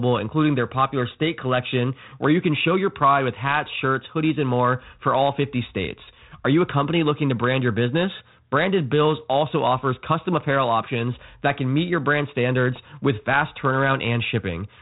including their popular state collection, where you can show your pride with hats, shirts, hoodies, and more for all 50 states. Are you a company looking to brand your business? Branded Bills also offers custom apparel options that can meet your brand standards with fast turnaround and shipping.